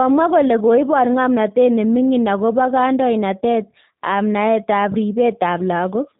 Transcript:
Komwa kole koibor ng'amnantet neming'in akobo kandoinatet ab naet ab ripet ab algok